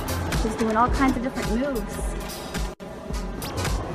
She's doing all kinds of different moves.